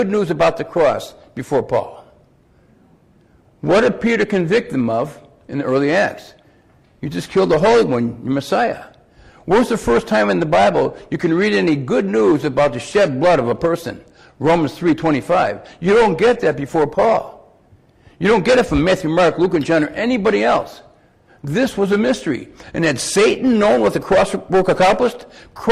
news about the cross before Paul? What did Peter convict them of in the early Acts? You just killed the Holy One, your Messiah. Where's the first time in the Bible you can read any good news about the shed blood of a person? Romans 3.25. You don't get that before Paul. You don't get it from Matthew, Mark, Luke, and John, or anybody else. This was a mystery. And had Satan known what the cross work accomplished,